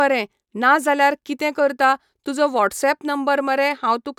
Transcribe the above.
बरें ना जाल्यार कितें करता तुजो वॉट्सॅप नंबर मरे हांव तुका